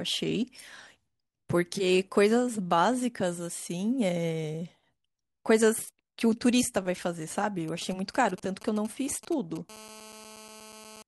achei. Porque coisas básicas, assim, é. coisas que o turista vai fazer, sabe? Eu achei muito caro, tanto que eu não fiz tudo.